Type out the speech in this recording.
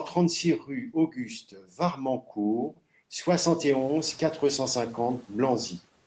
trente-six rue Auguste Varmancourt, soixante et onze, quatre cent cinquante, Blanzy